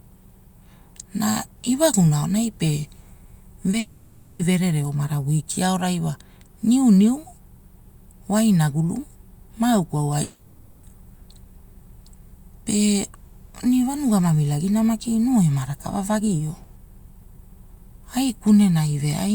na iwaguna aonai pe, verere omara wiki aorai pe niuniumo wa inagulu maa au kwaua pe noo vanua mamilagina noo ema rakava vagio ai kunenai veaina.